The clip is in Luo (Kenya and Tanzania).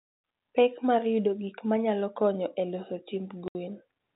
Pek mar yudo gik ma nyalo konyo e loso chiemb gwen.